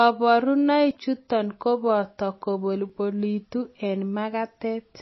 Koboruunoichuton koboto kobolbolitu en makatet.